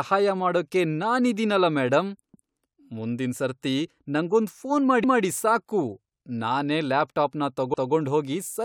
ಸಹಾಯ ಮಾಡೋಕ್ಕೆ ನಾನಿದೀನಲ ಮೇಡಮ್. ಮುಂದಿನ್ ಸರ್ತಿ ನಂಗೊಂದ್ ಫೋನ್ ಮಾಡಿ ಸಾಕು, ನಾನೇ ಲ್ಯಾಪ್ಟಾಪ್ನ ತೊಗೊಂಡ್ಹೋಗಿ